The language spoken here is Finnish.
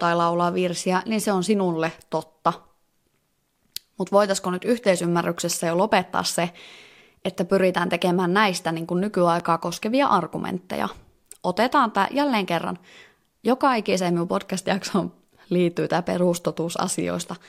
tai laulaa virsiä, niin se on sinulle totta. Mutta voitaisiko nyt yhteisymmärryksessä jo lopettaa se, että pyritään tekemään näistä niin kuin nykyaikaa koskevia argumentteja. Otetaan tämä jälleen kerran. Joka ikiseen minun podcast-jaksoon liittyy tämä perustotuus asioista.